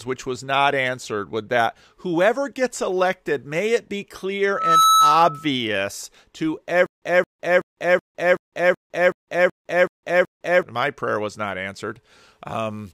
which was not answered, would that whoever gets elected, may it be clear and obvious to everyone my prayer was not answered. Um,